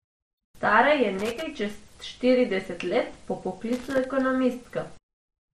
Stara je nekaj čez štirideset let, po poklicu ekonomistka.